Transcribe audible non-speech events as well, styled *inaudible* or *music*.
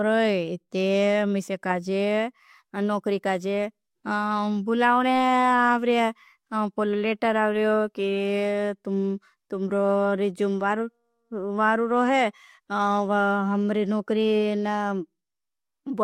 आपरोई ते मिशे काजे नोकरी। काजे बुलाओने *hesitation* आवरे पहलो लेटर आवरे के। *hesitation* तुम्रो रिजुम वारू रोहे *hesitation* हमरी। नोकरी *hesitation*